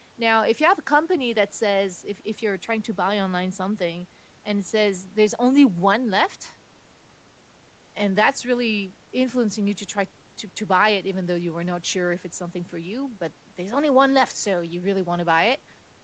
Now, if you have a company that says if, if you're trying to buy online something and it says there's only one left, and that's really influencing you to try to, to buy it, even though you were not sure if it's something for you, but there's only one left, so you really want to buy it.